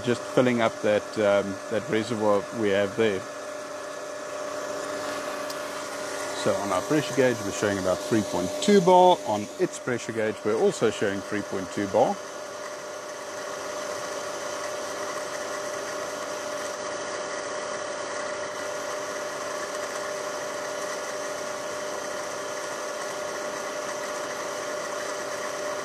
just filling up that, um, that reservoir we have there. So on our pressure gauge, we're showing about 3.2 bar. On its pressure gauge, we're also showing 3.2 bar.